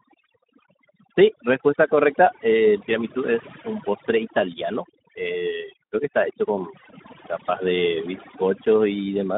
Sí, respuesta correcta. eh, el tiramisú es un postre italiano. eh, creo que está hecho con capas de bizcocho y demás.